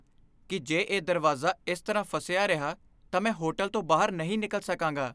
ਕਿ ਜੇ ਇਹ ਦਰਵਾਜ਼ਾ ਇਸ ਤਰ੍ਹਾਂ ਫਸਿਆ ਰਿਹਾ ਤਾਂ ਮੈਂ ਹੋਟਲ ਤੋਂ ਬਾਹਰ ਨਹੀਂ ਨਿਕਲ ਸਕਾਂਗਾ।